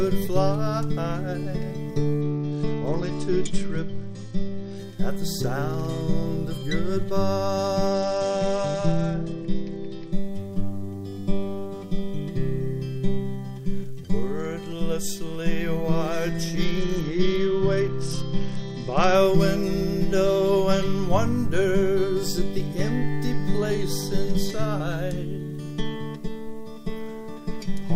fly, only to trip at the sound of goodbye. he waits by a window and wonders at the empty place inside.